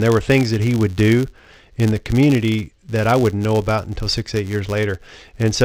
there were things that he would do in the community that I wouldn't know about until six, eight years later. And